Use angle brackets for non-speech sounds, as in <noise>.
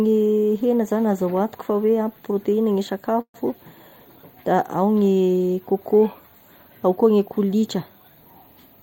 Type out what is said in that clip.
gne hena zagny azaho antoka fa oe ampy proteine ny sakafo, da ao ny coco, ao koa gny kolitra. <noise>